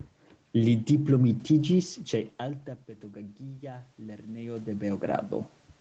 Li diplomitiĝis ĉe Alta Pedagogia Lernejo de Beogrado.